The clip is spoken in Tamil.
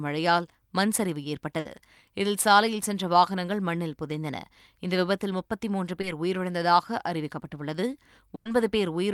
கனமழையால் மண் சரிவு ஏற்பட்டது இதில் சாலையில் சென்ற வாகனங்கள் மண்ணில் புதைந்தன இந்த விபத்தில் முப்பத்தி மூன்று பேர் உயிரிழந்ததாக அறிவிக்கப்பட்டுள்ளது ஒன்பது பேர்